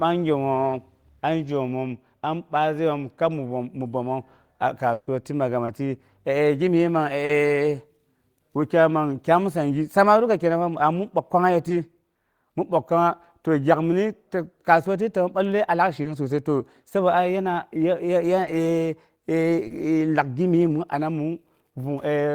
bagyoomom, am zhomom, ani bazaiyom kab mi bəma, a kasuwa ti magama, ginni ma əəi wukyai ma kyamsangii samaruka kenan fa mi a min bək kengnga, ye ti, min bək kongnga to gyak mini kasuwa ti tuwu a lak shinung sosai, sabo ayena lakdi min anang min anang vung